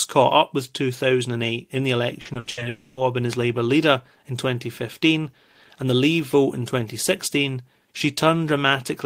caught up with 2008 in the election of Jeremy Corbyn as Labour leader in 2015, and the Leave vote in 2016, she turned dramatically